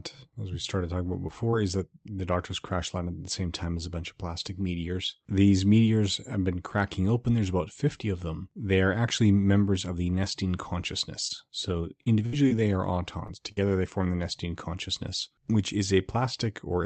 as we started talking about before, is that the doctors crash land at the same time as a bunch of plastic meteors. These meteors have been cracking open. There's about 50 of them. They are actually members of the Nestene consciousness. So individually, they are autons. Together, they form the Nestene consciousness, which is a plastic or